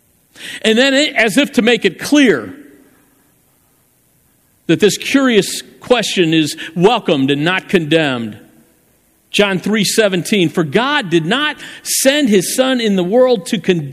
And then, as if to make it clear that this curious question is welcomed and not condemned, John 3:17 For God did not send his son in the world to